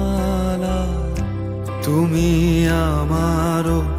তুমি আমারও